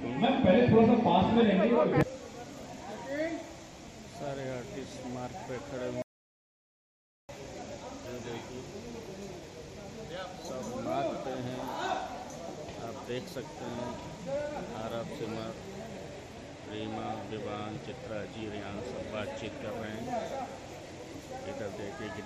मैं पहले थोड़ा सा पास में रहेंगे सारे आर्टिस्ट मार्क पे खड़े हुए देखिए सब मार्क पे हैं आप देख सकते हैं आराब से मार्ग रीमा विवान चित्रा जी रियान सब बातचीत कर रहे हैं इधर देखिए गिरी